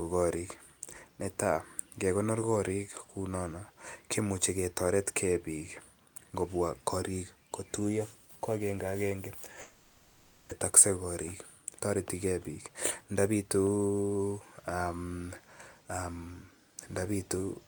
korik netai ange konor korik kou nono kimuche ketoret ge bik ngobwa korik kotuiyo ko agenge agenge kotoretokse bik ndabitu